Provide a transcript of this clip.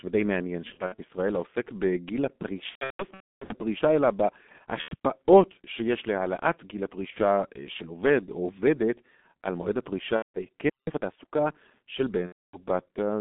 ודי מעניין של בנק ישראל, העוסק בגיל הפרישה, ולא סתם בגיל הפרישה, אלא בהשפעות שיש להעלאת גיל הפרישה אה, של עובד או עובדת על מועד הפרישה והיקף התעסוקה של בן בת